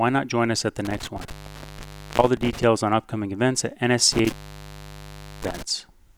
not join us at the details on upcoming events at nsca.com/events.